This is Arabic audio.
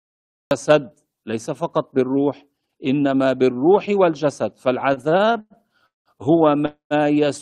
والجسد ليس فقط بالروح انما بالروح والجسد فالعذاب هو ما